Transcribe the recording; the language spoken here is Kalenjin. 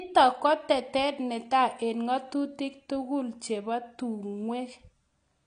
nitok ko tetet netai eng ngatutik tukul chebo tungwek